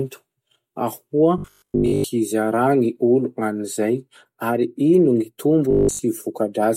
Ahoa gny hizara olo anizay, ary ino gny tombony sy vokadratsy